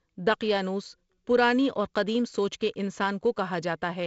دقیانوس پرانی اور قدیم سوچ کے انسان کو کہا جاتا ہے ۔